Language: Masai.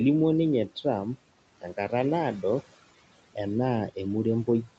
etolimuo ninye Trump tenkata naado enaa emuremboi